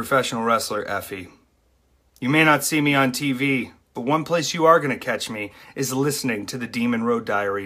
professional wrestler Effy. You may not see me on TV, but one place you are going to catch me is listening to the Demon Road Diaries.